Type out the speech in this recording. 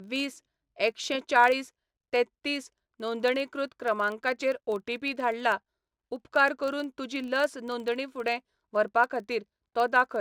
वीस एकशें चाळीस तेत्तीस नोंदणीकृत क्रमांकाचेर ओटीपी धाडला, उपकार करून तुजी लस नोंदणी फुडें व्हरपा खातीर तो दाखय.